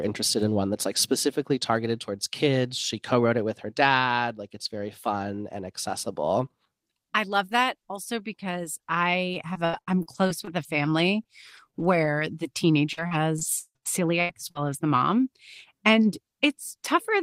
interested in one that's like specifically targeted towards kids. She co-wrote it with her dad. Like it's very fun and accessible. I love that also because I have a I'm close with a family where the teenager has celiac as well as the mom and it's tougher